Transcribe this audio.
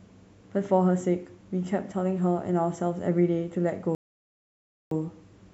but for her sake we kept telling her and ourselves every day to let go